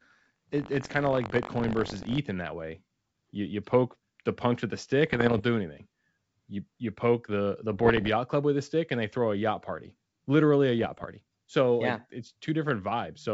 it, it's kind of like bitcoin versus eth in that way you, you poke the punks with a stick and they don't do anything you you poke the the Bored Ape Yacht Club with a stick and they throw a yacht party literally a yacht party so yeah. it, it's two different vibes so